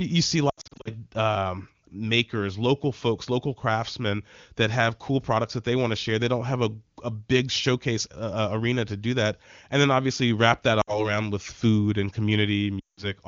you see lots of like um, makers, local folks, local craftsmen that have cool products that they want to share. They don't have a, a big showcase uh, uh arena to do that. And then obviously wrap that around with food and community, music,